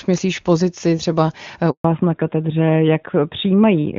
myslíš, pozici třeba eh, vás na katedře, jak přijímají,